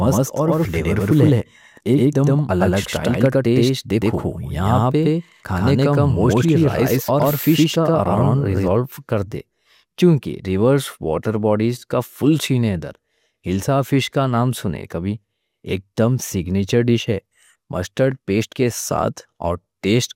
مست اور فلیور فل ہے۔ ایک دم الگ اسٹائل کا ٹیسٹ دیکھو۔ یہاں پہ کھانے کا موسٹلی رائس اور فش کے اراؤنڈ ریزولف کر دے۔ کیونکہ ریورس واٹر باڈیز کا فل چین ہے۔ ادھر ہلسا فش کا نام سنے کبھی۔ ایک دم سگنیچر ڈِش ہے، مسٹرڈ پیسٹ کے ساتھ اور ٹیسٹ